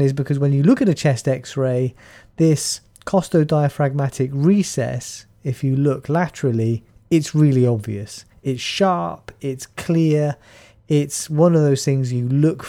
is because when you look at a chest x ray, this costodiaphragmatic recess, if you look laterally, it's really obvious. It's sharp, it's clear, it's one of those things you look